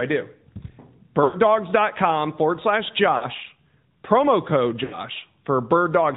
I do. Birddogs.com forward slash Josh, promo code Josh for a Bird Dogs